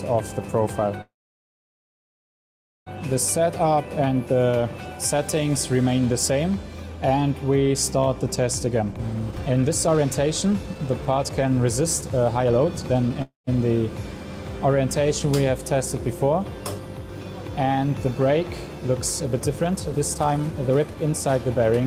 of the profile. The setup and the settings remain the same and we start the test again. In this orientation, the part can resist a higher load than in the orientation we have tested before and the break looks a bit different. This time the rib inside the bearing